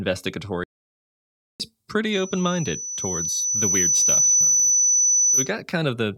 investigatory he's pretty open minded towards the weird stuff. All right. So we got kind of the